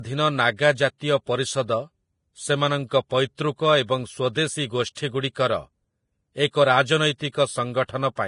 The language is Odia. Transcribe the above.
ନାଗା ଜାତୀୟ ପରିଷଦ ସେମାନଙ୍କ ପୈତୃକ ଏବଂ ସ୍ୱଦେଶୀ ଗୋଷ୍ଠୀଗୁଡ଼ିକର ଏକ ରାଜନୈତିକ ସଙ୍ଗଠନ